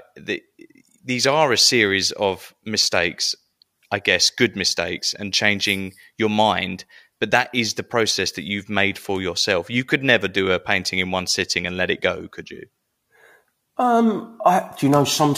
the, these are a series of mistakes, I guess, good mistakes, and changing your mind. But that is the process that you've made for yourself. You could never do a painting in one sitting and let it go, could you? Um, I, you know, sometimes